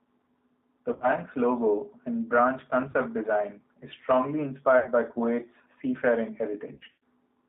The Bank's logo and branch concept design is strongly inspired by Kuwait's seafaring heritage.